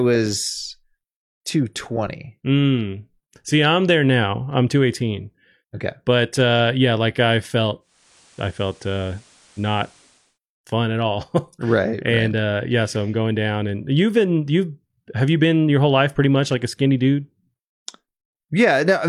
was 220. Mm. See, I'm there now. I'm 218. Okay. But uh, yeah, like I felt, I felt uh, not fun at all. right. And right. Uh, yeah, so I'm going down. And you've been, you've, have you been your whole life pretty much like a skinny dude? Yeah, no,